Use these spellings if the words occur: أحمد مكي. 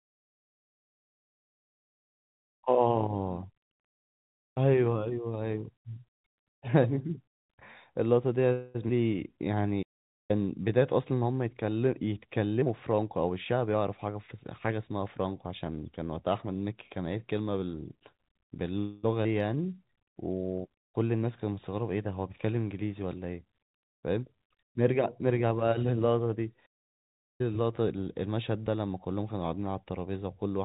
اه ايوه ايوه ايوه اللقطة دي يا زميلي يعني كان بداية أصلا إن هم يتكلم يتكلموا فرانكو أو الشعب يعرف حاجة في حاجة اسمها فرانكو عشان كان وقتها أحمد مكي كان قايل كلمة بال... باللغة دي يعني وكل الناس كانوا مستغربة إيه ده هو بيتكلم إنجليزي ولا إيه فاهم نرجع نرجع بقى للقطة دي اللقطة ال- المشهد ده لما كلهم كانوا قاعدين على الترابيزة وكل